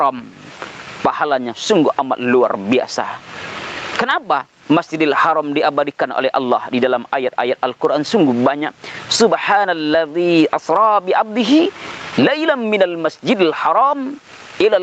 pahalanya sungguh amat luar biasa. Kenapa Masjidil Haram diabadikan oleh Allah di dalam ayat-ayat Al-Quran sungguh banyak. Subhanalladzi asra bi abdihi lailam minal masjidil haram ilal